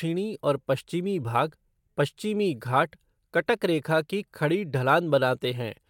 दक्षिणी और पश्चिमी भाग, पश्चिमी घाट कटक रेखा की खड़ी ढलान बनाते हैं,